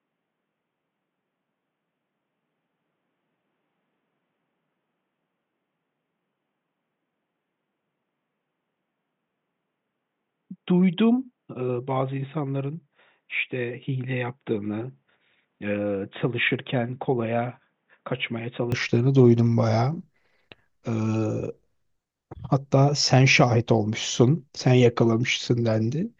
Duydum e, bazı insanların işte hile yaptığını, e, çalışırken kolaya kaçmaya çalıştığını duydum bayağı. E, hatta sen şahit olmuşsun, sen yakalamışsın dendi.